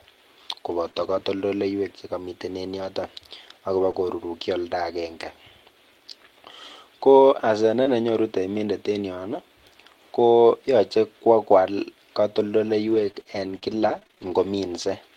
koboto kotoldoleiwek chekomiten en yoton akobo korurukyi oldakeng'e, ko asenet nenyoru temindet en yon i koyoche kwokwal katoldoleiwek en kila ng'ominse.